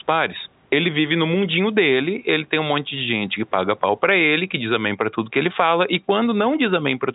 pares ele vive no mundinho dele, ele tem um monte de gente que paga pau para ele, que diz amém para tudo que ele fala, e quando não diz amém para